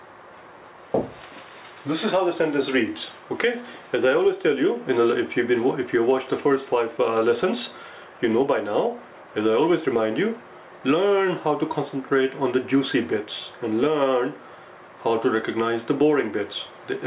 This is how the sentence reads, okay? As I always tell you, you know, if you've been if you watched the first five uh, lessons, you know by now. As I always remind you, learn how to concentrate on the juicy bits and learn how to recognize the boring bits, the